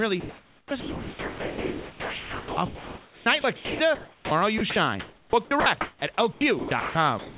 really, who doesn't want to start their day with a fresh hot waffle? Tonight, La Quinta, tomorrow, you shine. Book direct at lq.com.